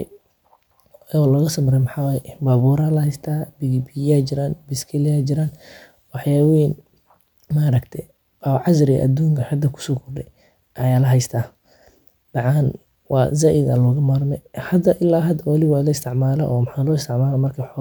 oo laga samaray maxaaya baabuuraha la heystaa. Bigi bigiyaa jiraan, biskiliyaa jiraan, waxyeeween maragte, baa cazri aduunka xadda kusoo kordhay ayaa la haystaa. Gacaan waa za'idaad laga maarmay hadda ilaa hadda hooli waa la isticmaalo oo maxaad loo isticmaalo marka